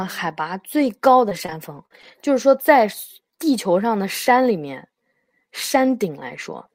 海拔最高的山峰。就是说，在地球上的山里面，山顶来说，